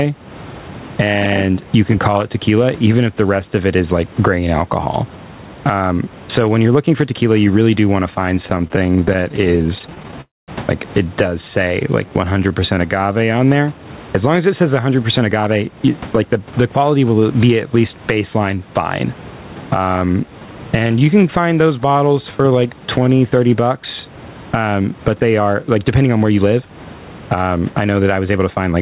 and you can call it tequila, even if the rest of it is like grain alcohol. Um, so when you're looking for tequila, you really do want to find something that is like it does say like 100% agave on there. As long as it says 100% agave, like the the quality will be at least baseline fine. Um, and you can find those bottles for like 20 30 bucks um, but they are like depending on where you live um, i know that i was able to find like